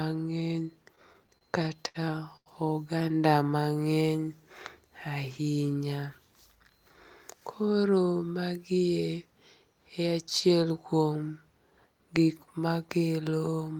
mang'eny kata oganda mang'eny ahinya, koro magie e achiel kuom gik makelo